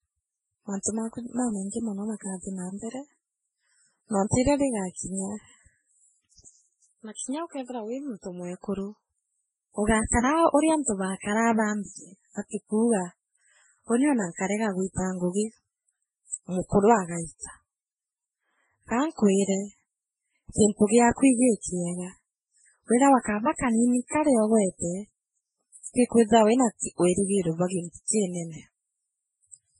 mantu makuma mamaingi makathi na mbene nootikirio riigakinya na kinyokethira wi muntu mwekuru ugakara oo aria antu baakaraa ba mbele eti kuuga uuni ona nkanga gwita ngugi mukuru agaita gaankwire gintu giaku igikiega wiragwa kaba kanini kariogwete ki kwithira wina ki wirigiro bwa gintu kinene.